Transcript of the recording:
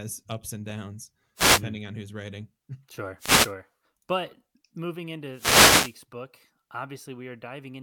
has ups and downs mm-hmm. depending mm-hmm. on who's writing. Sure, sure. But moving into this week's book, obviously we are diving